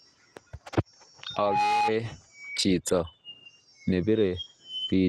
akere jito ne pire pija